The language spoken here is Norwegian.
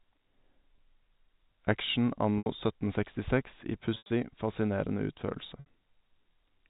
Action anno 1766 i pussig, fascinerende utførelse.